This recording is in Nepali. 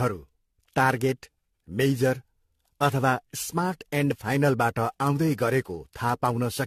तार्गेट, मेइजर, अथवा स्मार्टएन्ड फाइनलबाट आउँदै गरेको थाहा पाउन